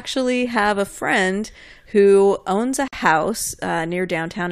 actually have a friend who owns a house uh, near downtown